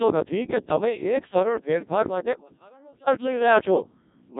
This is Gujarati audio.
નથી કે તમે એક સરળ ફેરફાર માટે ચાર્જ લઈ રહ્યા છો.